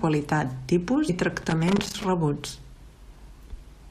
qualitat, tipus i tractaments rebuts.